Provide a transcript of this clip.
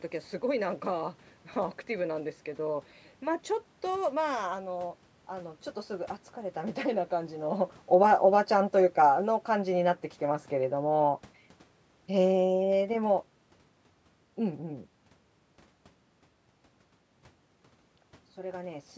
時はすごいなんか、アクティブなんですけど、まあ、ちょっと、まあ、あの、あの、ちょっとすぐ、あ、疲れたみたいな感じの、おば、おばちゃんというか、の感じになってきてますけれども、へえ、でも、うんうん、それがね、推